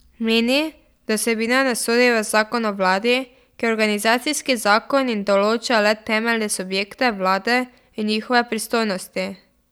Meni, da vsebina ne sodi v zakon o vladi, ki je organizacijski zakon in določa le temeljne subjekte vlade in njihove pristojnosti.